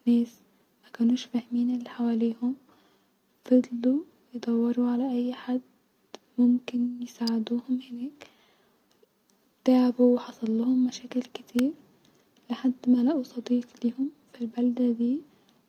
ناس-مكنوش فاهمين الي حواليهم-فضلو يدورو علي اي حد ممكن يساعدوهم هناك-تعبو وحصلهم مشاكل كتير لحد-مالقو صديق ليهم في البلده